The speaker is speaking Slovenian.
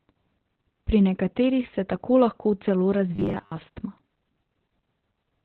Pri nekaterih se tako lahko celo razvije astma.